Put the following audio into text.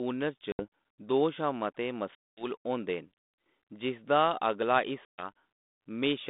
schooner च दो शा मते मस्तूल होंदे न, जिसदा अगला हिस्सा म्हेशा